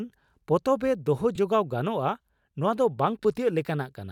ᱯᱚᱛᱚᱵ ᱮ ᱫᱚᱦᱚ ᱡᱚᱜᱟᱣ ᱜᱟᱱᱚᱜᱼᱟ ᱾ ᱱᱚᱶᱟ ᱫᱚ ᱵᱟᱝ ᱯᱟᱹᱛᱭᱟᱹᱣ ᱞᱮᱠᱟᱱᱟᱜ ᱠᱟᱱᱟ